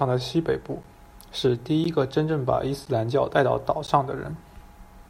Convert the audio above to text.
上的西北部，是第一个真正把伊斯兰教带到岛上的人。